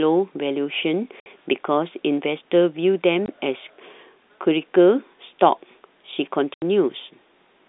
low valuations because investors view them as cyclical stocks she continues